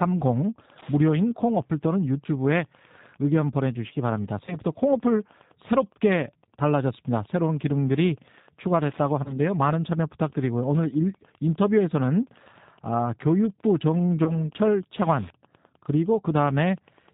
무료인 콩 어플 또는 유튜브에 의견 보내주시기 바랍니다. 새해부터 콩 어플 새롭게 달라졌습니다. 새로운 기능들이 추가됐다고 하는데요. 많은 참여 부탁드리고요. 오늘 일, 인터뷰에서는 아, 교육부 정종철 차관 그리고 그 다음에